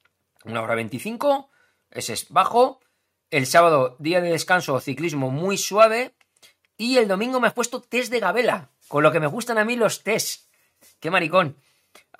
una hora 25, ese es bajo. El sábado, día de descanso, ciclismo muy suave. Y el domingo me has puesto test de gabela, con lo que me gustan a mí los test. Qué maricón.